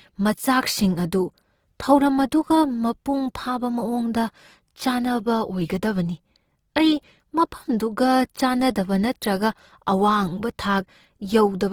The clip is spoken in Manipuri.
ꯃꯆꯥꯛꯁꯤꯡ ꯑꯗꯨ ꯊꯧꯔꯝ ꯑꯗꯨꯒ ꯃꯄꯨꯡ ꯐꯥꯕ ꯃꯑꯣꯡꯗ ꯆꯥꯅꯕ ꯑꯣꯏꯒꯗꯕꯅꯤ ꯫ ꯑꯩ ꯃꯐꯝꯗꯨꯒ ꯆꯥꯅꯗꯕ ꯅꯠꯇ꯭ꯔꯒ ꯑꯋꯥꯡꯕ ꯊꯥꯛ ꯌꯧꯗꯕꯗꯨ